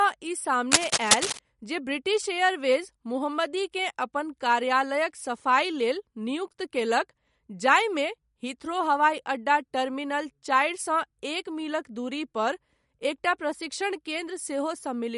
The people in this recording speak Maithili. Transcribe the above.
ई सामने आयल जे ब्रिटिश एयरवेज मोहम्मदीकेँ अपन कार्यालयक सफाई लेल नियुक्त कयलक जाहिमे हीथ्रो हवाई अड्डा टर्मिनल चारि सँ एक मीलक दूरी पर एकटा प्रशिक्षण केन्द्र सेहो सम्मिलित